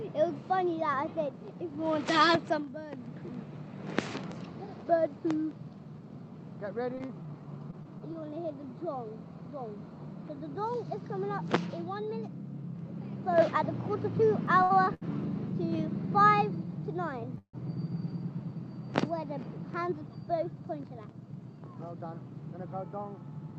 funny that I said if you want to have some bird poo. Bird poo. Get ready. You want to hear the dong. Dong. So the dong is coming up in one minute. So at the quarter to hour to five to nine. Where the hands are both pointed at. Well done. Gonna go dong.